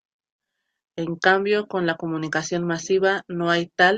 En cambio, con la comunicación masiva, no hay tal